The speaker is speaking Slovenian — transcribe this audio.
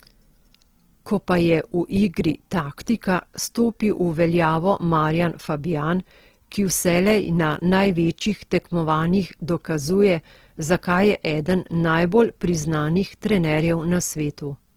Ko pa je v igri taktika, stopi v veljavo Marjan Fabjan, ki vselej na največjih tekmovanjih dokazuje, zakaj je eden najbolj priznanih trenerjev na svetu.